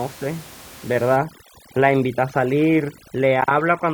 conoce, ¿verdad? La invita a salir, le habla cuando